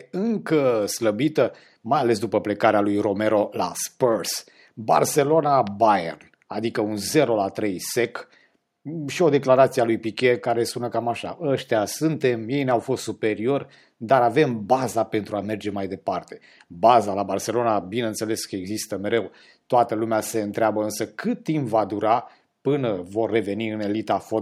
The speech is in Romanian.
încă slăbită, mai ales după plecarea lui Romero la Spurs. Barcelona-Bayern, adică un 0 la 3 sec, și o declarație a lui Piquet care sună cam așa. Ăștia suntem, ei ne-au fost superior, dar avem baza pentru a merge mai departe. Baza la Barcelona, bineînțeles că există mereu. Toată lumea se întreabă însă cât timp va dura până vor reveni în elita